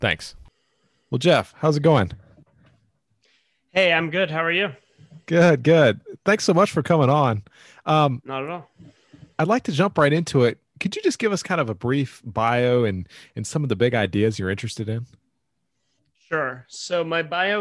Thanks. Well, Geoff, how's it going? Hey, I'm good. How are you? Good, good. Thanks so much for coming on. Um, Not at all. I'd like to jump right into it. Could you just give us kind of a brief bio and and some of the big ideas you're interested in? Sure. So my bio